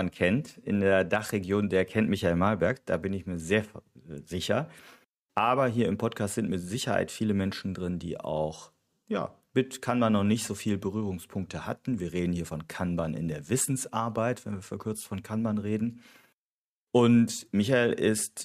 kennt in der Dachregion, der kennt Michael Malberg, da bin ich mir sehr äh, sicher. Aber hier im Podcast sind mit Sicherheit viele Menschen drin, die auch, ja, mit Kanban noch nicht so viele Berührungspunkte hatten. Wir reden hier von Kanban in der Wissensarbeit, wenn wir verkürzt von Kanban reden. Und Michael ist